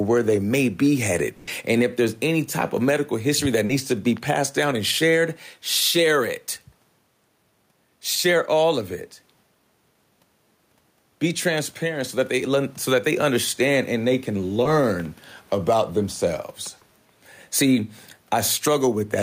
where they may be headed. And if there's any type of medical history that needs to be passed down and shared, share it. Share all of it. Be transparent so that they so that they understand and they can learn about themselves. See, I struggle with that